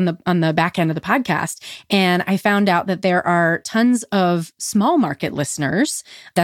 the on the back end of the podcast. And I found out that there are tons of small market listeners.